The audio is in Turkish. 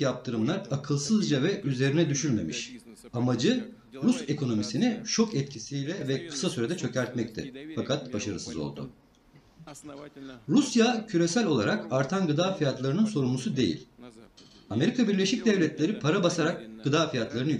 yaptırımlar akılsızca ve üzerine düşülmemiş. Amacı Rus ekonomisini şok etkisiyle ve kısa sürede çökertmekti. Fakat başarısız oldu. Rusya küresel olarak artan gıda fiyatlarının sorumlusu değil. Amerika Birleşik Devletleri para basarak gıda fiyatlarını